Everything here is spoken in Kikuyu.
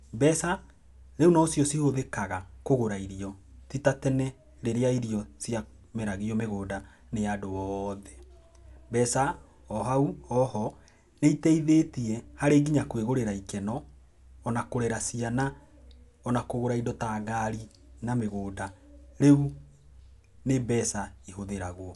Mbeca rĩu no cio cihũthĩkaga kũgũra irio, ti ta tene rĩrĩa irio ciameragio mĩgũnda nĩ andũ othe. Mbeca o hau o ho nĩ iteithĩtie harĩ nginya kwĩgũrĩra ikeno, ona kũrera ciana, ona kũgũra indo ta ngari na mĩgũnda. Rĩu nĩ mbeca ihũthĩragwo.